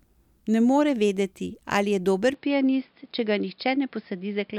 Ne more vedeti, ali je dober pianist, če ga nihče ne posadi za